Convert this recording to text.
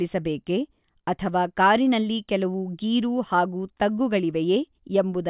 ಶುಚಿಗೊಳಿಸಬೇಕೇ, ಅಥವಾ ಕಾರಿನಲ್ಲಿ ಕೆಲವು ಗೀರು ಹಾಗೂ ತಗ್ಗುಗಳಿವೆಯೇ ಎಂಬುದನ್ನು